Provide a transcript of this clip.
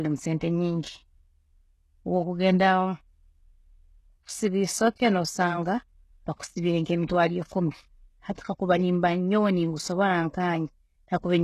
gurimu sente nyingi, obu okugenda kusiba eisoke nosanga bakusibiire nkemitwaaro ikumi, hati kakuba nimba nyowe ningusobola nkanye, nakubiire